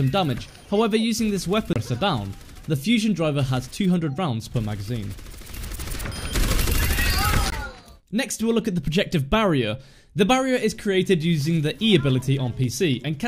some damage. However, using this weapon Orisa down. The fusion driver has 200 rounds per magazine. Next we'll look at the protective barrier. The barrier is created using the E ability on PC and